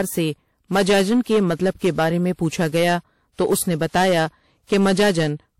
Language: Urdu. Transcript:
سے مجاجن کے مطلب کے بارے میں پوچھا گیا تو اس نے بتایا کہ مجاجن